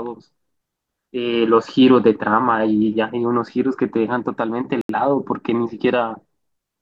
eh, los giros de trama y ya hay unos giros que te dejan totalmente helado porque ni siquiera